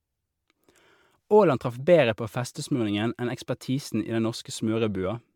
Aaland traff bedre på festesmurningen enn ekspertisen i den norske smørebua.